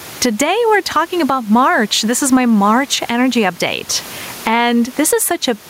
Today, we're talking about March. This is my March energy update. And this is such a